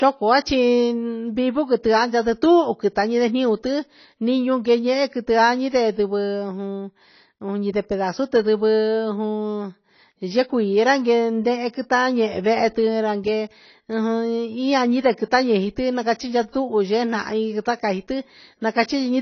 Choco oa chi ndivɨ quitian tu queta i tu jiu ti niu yee yee quitian ndivɨ pedasu te ndevɨ jun yecui yeranguee ndehe quitan yehe ndehe te ra guee ian quita yehe na cachi yasuhu yee nahin tu caa ta iti na cachi